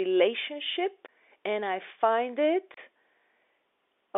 relationship and I find it